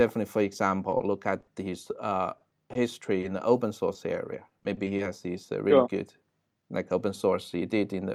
definitely, for example, look at his uh, history in the open source area. Maybe he has this uh, really yeah. good, like open source he did in the